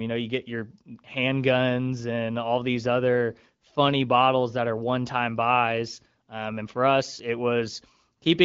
you know, you get your handguns and all these other funny bottles that are one time buys. Um, and for us, it was keeping